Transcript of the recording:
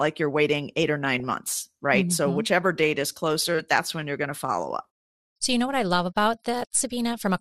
like you're waiting eight or nine months, right? Mm-hmm. So whichever date is closer, that's when you're going to follow up. So, you know what I love about that, Sabina, from a